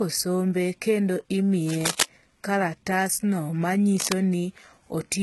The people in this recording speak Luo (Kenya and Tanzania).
sombe kendo imiye kalatasno manyiso ni otimo